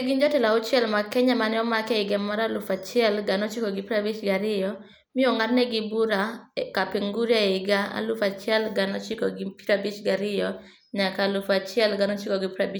gin jotelo auchiel mag Kenya ma ne omak e higa 1952, mi ong'adnegi bura Kapenguria e higa 1952 nyaka 1953.